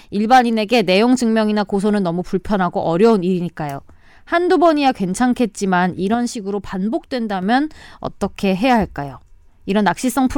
일반인에게 내용 증명이나 고소는 너무 불편하고 어려운 일이니까요. 한두 번이야 괜찮겠지만 이런 식으로 반복된다면 어떻게 해야 할까요? 이런 낚시성